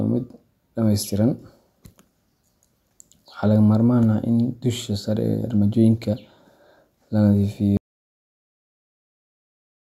mid dhammaystiran, waxaa lagama maarmaan ah in dusha sare ee armaajooyinka la nadiifiyo